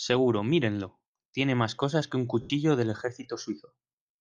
seguro, mírenlo. Tiene más cosas que un cuchillo del ejército suizo.